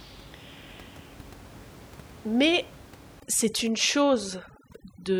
Mais c'est une chose